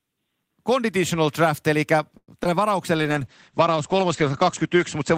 conditional draft, eli tällainen varauksellinen varaus 321, 21, mutta se